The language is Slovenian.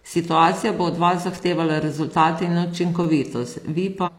Situacija bo od vas zahtevala rezultate in učinkovitost, vi